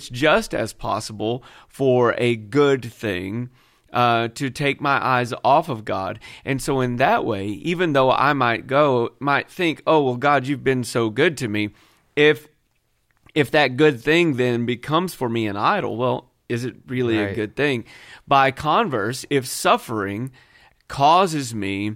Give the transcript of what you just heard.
it's just as possible for a good thing uh, to take my eyes off of God. And so, in that way, even though I might go, might think, oh, well, God, you've been so good to me. If if that good thing then becomes for me an idol, well, is it really right. a good thing? By converse, if suffering causes me